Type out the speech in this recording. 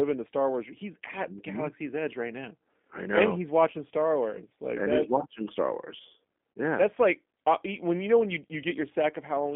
living the Star Wars. He's at mm-hmm. Galaxy's Edge right now. I know. And he's watching Star Wars. Like and that's, he's watching Star Wars. Yeah. That's like uh, when you know when you you get your sack of Halloween